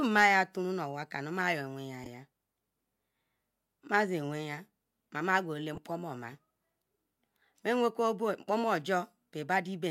dum ma ya tury nu owa ka ma ya. owor y, ma zi awona ma ma guru mpkoma ma wene ku mpkpma ju pay badu ibe